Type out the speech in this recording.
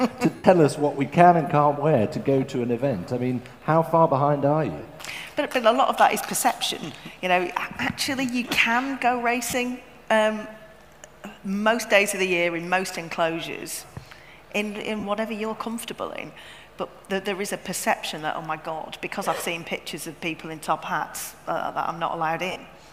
to tell us what we can and can't wear to go to an event? I mean, how far behind are you? But, but a lot of that is perception. You know, actually, you can go racing um, most days of the year in most enclosures in, in whatever you're comfortable in but th there is a perception that, oh my God, because I've seen pictures of people in top hats, uh, that I'm not allowed in.